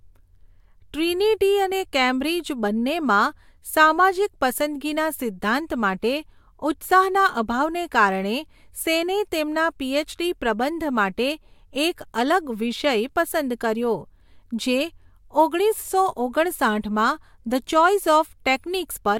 Trinity અને Cambridge બંનેમાં સામાજિક પસંદગીના સિદ્ધાંત માટે ઉત્સાહના અભાવને કારણે, સેને તેમના પીએચડી પ્રબંધ માટે એક અલગ વિષય પસંદ કર્યો, જે ઓગણીસો ઓગણ સાઠમાં ધ ચોઇસ ઓફ ટેકનિક્સ પર